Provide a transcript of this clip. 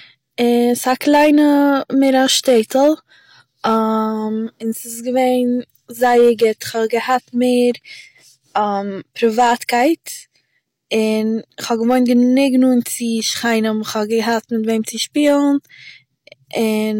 ס'איז א קליינע מינער שטעטל און ס'איז געווען זייער גוט, כ'האב געהאט מער פריוואטקייט און כ'האב געוואוינט גענוג נאענט צו שכנים, כ'האב געהאט מיט וועם צו שפילן און,